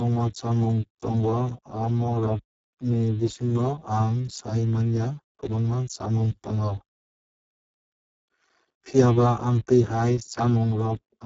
chamung tongo amo rok ni bisingo ang sai manya kwbangma chamung tongo. Phiaba amtwui hai chamung rok